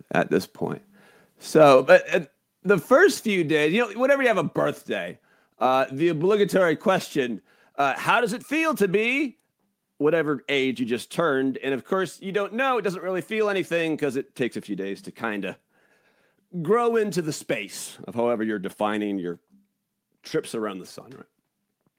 at this point? So, but the first few days, you know, whenever you have a birthday, uh, the obligatory question: uh, How does it feel to be whatever age you just turned? And of course, you don't know. It doesn't really feel anything because it takes a few days to kind of grow into the space of however you're defining your trips around the sun, right?